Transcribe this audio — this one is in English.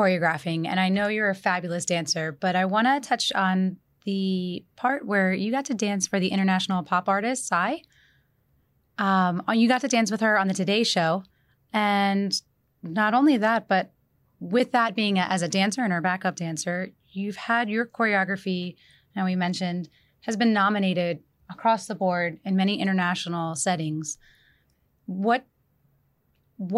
choreographing, and I know you're a fabulous dancer, but I want to touch on the part where you got to dance for the international pop artist, Sia. Um, uh, you got to dance with her on the Today Show. And not only that, but with that being a, as a dancer and her backup dancer, you've had your choreography, and we mentioned, has been nominated across the board in many international settings. What what